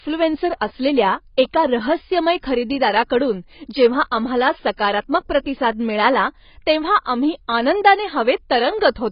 influencer असलेल्या एका रहस्यमय खरेदीदाराकडून जेव्हा आम्हाला सकारात्मक प्रतिसाद मिळाला तेव्हा आम्ही आनंदाने हवेत तरंगत